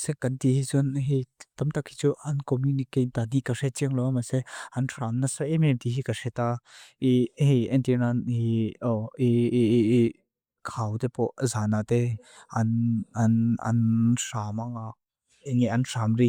kan tíhi xun. Íi tamta kíchú án komunikéin tadi kaxé tsyang ló masé. Án sram nasá eme eme tíhi kaxé ta. Íi en tín án íi khao tepo zána te. Án sram áng ák. Íi án sram